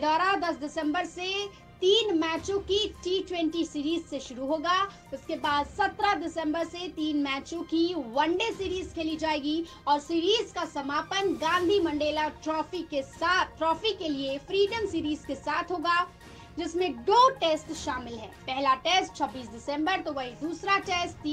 दौरा 10 दिसंबर से तीन मैचों की टी ट्वेंटी सीरीज से शुरू होगा उसके बाद 17 दिसंबर से तीन मैचों की वनडे सीरीज खेली जाएगी और सीरीज का समापन गांधी मंडेला ट्रॉफी के साथ ट्रॉफी के लिए फ्रीडम सीरीज के साथ होगा जिसमें दो टेस्ट शामिल है पहला टेस्ट 26 दिसंबर तो वही दूसरा टेस्ट